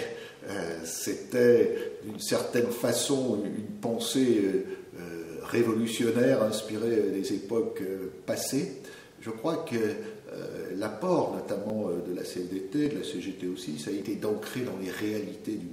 euh, c'était d'une certaine façon une, pensée euh, euh, révolutionnaire inspirée des époques passées. Je crois que l'apport notamment de la CFDT, de la CGT aussi, ça a été d'ancrer dans les réalités du